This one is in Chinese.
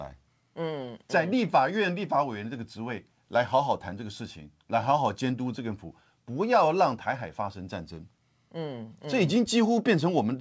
来？嗯，在立法院立法委员这个职位，来好好谈这个事情，来好好监督这个府，不要让台海发生战争。嗯，这已经几乎变成我们